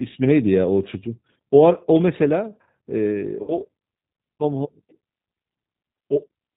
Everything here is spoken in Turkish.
ismi neydi ya o çocuğun? O ar- o mesela e, o Tom, o,